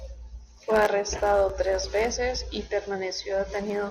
Fue arrestado tres veces y permaneció detenido